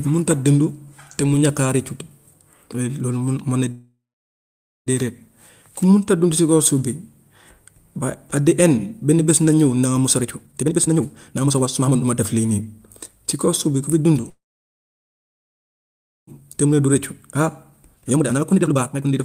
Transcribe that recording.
munut a dund te mu ñàkk a rëccu, déet loolu mun ma ne déedéet. ku mun ta dund si kaw suuf bi by at the end benn bés na ñëw na nga mos a rëccu, te benn bés na ñëw danga mos a wax su ma xamoon du ma def lii nii. Si kaw suuf bi ku fi dund ku fi dund te mu ne du rëccu ah yombul de xanaa nga continuer di def lu baax, ngay continuer di def